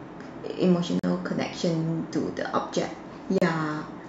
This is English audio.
emotional connection to the object ya